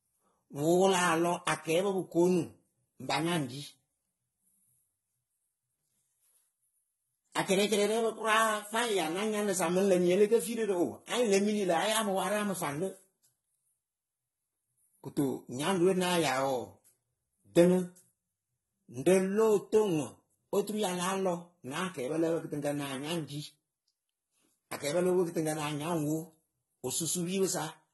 wɨ wɨ lah lɔ akɛɛpǝ pɨ koonu ŋwɨ ŋ panya ŋ ri. Acɛrɛcɛrɛ rɛpǝ kʊra faŋ ya na nyaŋɖɨ sa lǝ nyɩŋyǝ e le ke fi rɨ rɨ anyɩŋ le mili lǝ a ya mɨ warɨ amɨ faŋɖɨ Kɨto nyaŋɖɨ we náa ya wɔɔ dɨnɨ. ɖi lóo toŋ ŋwɨ oturu ya láa lɔ na akɛɛpǝ lǝ ǝpǝ na nya ŋ ɖi. Akɛɛpǝ lo opwe kɨtɨŋkǝ na nya ŋ wo osusupiipɨsa,